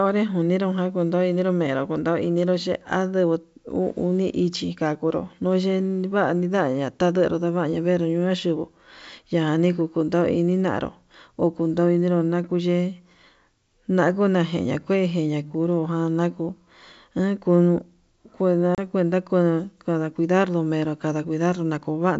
onre oninojan ndo enero mero ndukoi enero xhe aduu uu oni ichi ngua nguru nunyen va'a nivaña tavenro nivaña, nivenru nuu na'a yuku yani kukundu itii nanrú ukundoi inero nakuu ye'é, nakuu nakue njeña kue ngeña'a unru ján nakuu ankunuu kunda kuenta ko kanda kuidaró mero kada kuindarnu nakova